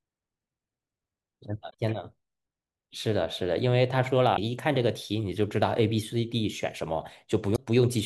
天呐，是的，是的，因为他说了，一看这个题你就知道 A、B、C、D 选什么，就不不用继